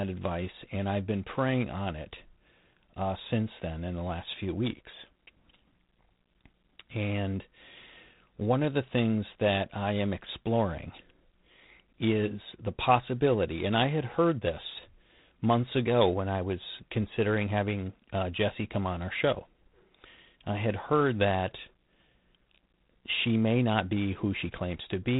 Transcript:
advice and I've been praying on it uh, since then in the last few weeks. And one of the things that I am exploring is the possibility, and I had heard this months ago when I was considering having uh, Jessie come on our show. I had heard that she may not be who she claims to be,